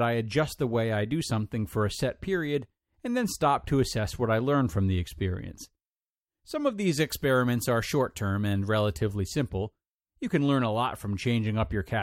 I adjust the way I do something for a set period and then stop to assess what I learn from the experience. Some of these experiments are short term and relatively simple. You can learn a lot from changing up your